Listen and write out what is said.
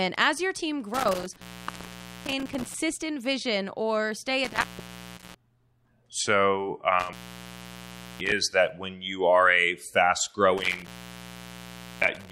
as your team grows, consistent vision or stay So, um, is that when you are a fast growing